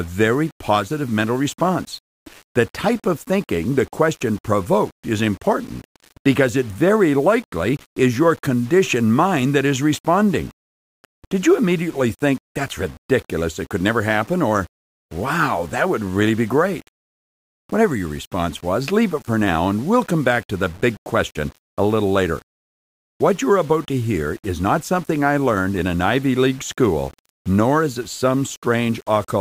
very positive mental response. The type of thinking the question provoked is important because it very likely is your conditioned mind that is responding. Did you immediately think, that's ridiculous, it could never happen, or wow, that would really be great? Whatever your response was, leave it for now and we'll come back to the big question a little later. What you're about to hear is not something I learned in an Ivy League school, nor is it some strange occult